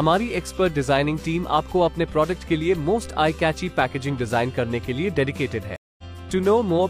हमारी expert designing team आपको अपने प्रोडक्ट के लिए most eye catchy packaging design करने के लिए डेडिकेटेड टू नो मोर